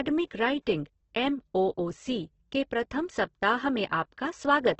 academic writing M O O C के प्रथम सप्ताह में आपका स्वागत